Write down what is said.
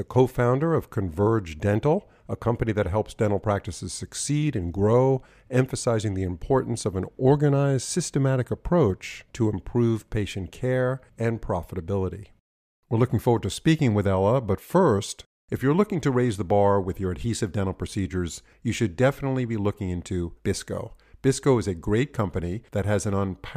co founder of Converge Dental, a company that helps dental practices succeed and grow, emphasizing the importance of an organized, systematic approach to improve patient care and profitability. We're looking forward to speaking with Ella, but first, if you're looking to raise the bar with your adhesive dental procedures, you should definitely be looking into Bisco. Bisco is a great company that has an